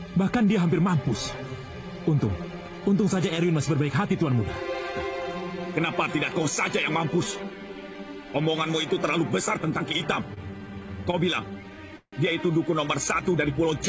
Bahkan dia hampir mampus. Untung, untung saja Erwin masih berbaik hati, Tuan muda. Kenapa tidak kau saja yang mampus? Omonganmu itu terlalu besar tentang Ki Item. Kau bilang, dia itu dukun nomor satu dari Pulau